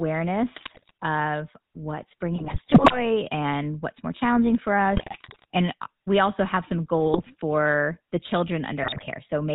awareness of what's bringing us joy and what's more challenging for us. And we also have some goals for the children under our care. So maybe